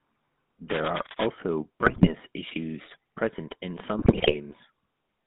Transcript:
There are also brightness issues present in some games.